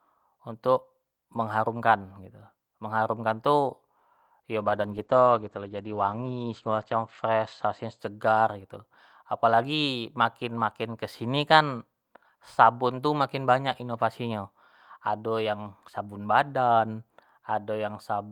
untuk mengharumkan gitu lo, mengharumkan tu yo badan kito gitu lo jadi wangi, semacam fresh hasilnyo segar gitu apo lagi makin-makin kesini kan, sabun tu makin banyak inovasinyo, ado yang sabun badan, ado yang sabun